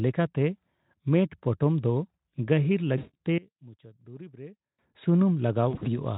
ᱞᱮᱠᱟᱛᱮ, ᱢᱮᱴ ᱯᱚᱴᱚᱢᱫᱚ ᱜᱟᱹᱦᱤᱨ ᱞᱟᱹᱜᱤᱫᱛᱮ ᱢᱩᱪᱟᱹᱫ ᱫᱩᱨᱤᱵᱽ ᱨᱮ ᱥᱩᱱᱩᱢ ᱞᱟᱜᱟᱣ ᱦᱩᱭᱩᱜᱼᱟ